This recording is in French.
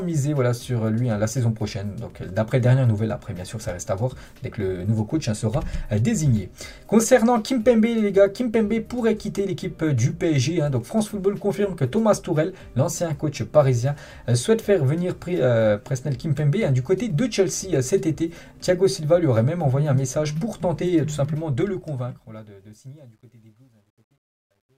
miser voilà, sur lui hein, la saison prochaine. Donc, d'après dernière dernières nouvelles, après, bien sûr, ça reste à voir dès que le nouveau coach sera désigné. Concernant Kim Pembe les gars, Kim Pembe pourrait quitter l'équipe euh, du PSG. Hein. Donc France Football confirme que Thomas Tourel, l'ancien coach parisien, euh, souhaite faire venir euh, Presnel Kimpembe hein, du côté de Chelsea cet été. Thiago Silva lui aurait même envoyé un message pour tenter tout simplement de le convaincre voilà, de, signer hein, du côté des Blues, du côté de